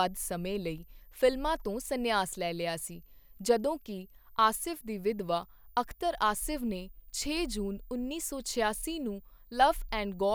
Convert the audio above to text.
ਵੱਧ ਸਮੇਂ ਲਈ ਫਿਲਮਾਂ ਤੋਂ ਸੰਨਿਆਸ ਲੈ ਲਿਆ ਸੀ ਜਦੋਂ ਕੇ. ਆਸਿਫ਼ ਦੀ ਵਿਧਵਾ ਅਖ਼ਤਰ ਆਸਿਫ਼ ਨੇ ਛੇ ਜੂਨ ਉੱਨੀ ਸੌ ਛਿਆਸੀ ਨੂੰ ਲਵ ਐਂਡ